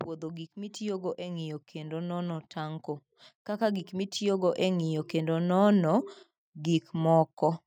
pwodho gik mitiyogo e ng'iyo kendo nono tanko, kaka gik mitiyogo e ng'iyo kendo nono kendo nono kendo nono gik moko.